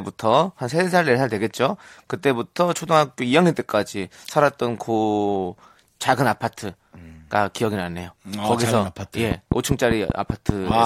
시간대부터 한 3살 4살 되겠죠. 그때부터 초등학교 2학년 때까지 살았던 그 작은 아파트가 음. 기억이 나네요. 음, 어, 거기서 아파트. 예, 5층짜리 아파트에서